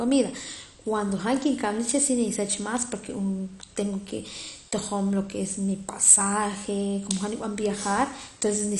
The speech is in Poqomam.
comidas cunado han kinkamana wuche' si nisach mas porke ru'uum tengo ke ntojom ntojom lo ke es ni pasaje como han nib'an viajar entonces ni